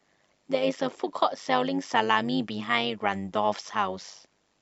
there is a food court selling Salami behind Randolph's house